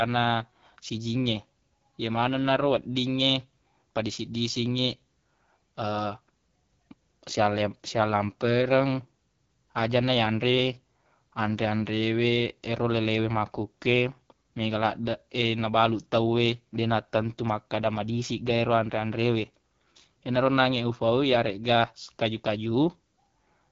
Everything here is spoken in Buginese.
bolana sijingnge ye manenna ro weddingnge padisi-disingngiq sialle- siallampereng ajana iyanre i anre-anre we ero lele we makkuke mega laddeq nabaluq tawwe deq nattentu makkada madisigga yero anre-anre we yenaro onnangnge ufau wi yaregga kaju-kajung